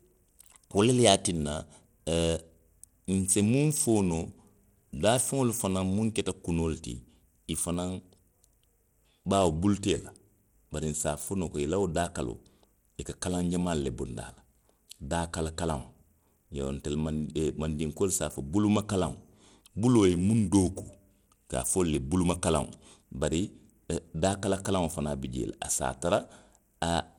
wolu le ye a tinna,, nse muŋ fo noo, daafeŋolu fanaŋ muŋ keta kunoolu ti, i fanaŋ, baawo bulu te i la, bari i se a fo noo, i la wo daa kaloo, i ka kalaŋ jamaalu le bondi a la. Daa kala kalaŋo. Iyoo ntelu maŋ, ooo, mandinkoolu se a fo bulumakalaŋo, buloo ye muŋ dookuu, i ka a fo wo le ye bulumakalaŋo, bari, o, daa kala kalaŋo fanaŋ bi jee le a se a tara, a,